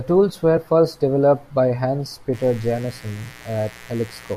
tools were first developed by Hans Petter Jansson at Helix Code.